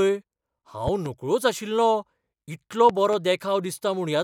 हांव नकळोच आशिल्लों इतलो बरो देखाव दिसता म्हूण ह्या